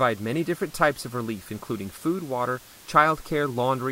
many different types of relief, including food, water, childcare, laundry,